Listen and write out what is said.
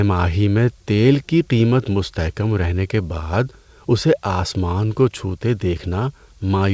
ماہی میں تیل کی قیمت مستحکم رہنے کے بعد اسے آسمان کو چھوتے دیکھنا